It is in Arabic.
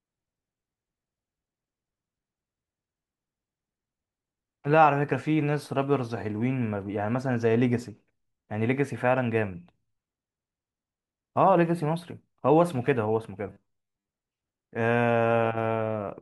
لا على فكرة في ناس رابرز حلوين ما بي... يعني مثلا زي ليجاسي يعني ليجاسي فعلا جامد اه ليجاسي مصري هو اسمه كده هو اسمه كده آه...